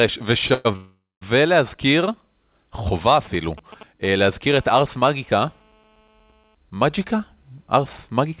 ושווה להזכיר, חובה אפילו, אה, להזכיר את ארס מגיקה, מג'יקה? ארס מגיקה?